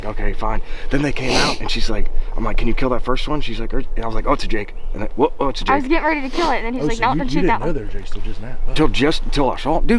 okay, fine. Then they came out and she's like, I'm like, can you kill that first one? She's like, and I was like, oh, it's a Jake. And I, Whoa, oh, it's a Jake. I was getting ready to kill it. And then he's oh, like, so no, don't shoot that one. Until just now. Oh. Till just, until I saw him. Dude,